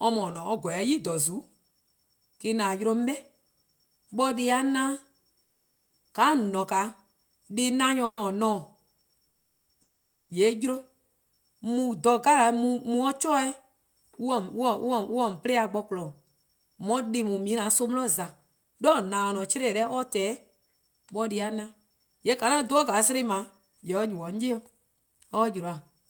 or :mor ne-a 'o :gweh 'de :zuku' :klababa', 'de 'on 'da 'yle 'on 'be, 'bor deh+-a ne-' :ka :on :ne-a deh+ 'na-nyor-a :ne-a 'o, :yee 'yle mu dha deh 'jeh mu 'de 'chore on 'ye :on 'pla-a bo :kpon-dih, :on 'ye deh+ :on 'ye-ih :an-a' son 'de :za, 'de :dha :on :na-dih-a :chlee-deh 'de :tehn-dih, 'bor deh-a 'na-'. :yee' :ka 'an 'dhu-or 'slen :dao' :yee' or yubo: 'on yi, :mor or 'yle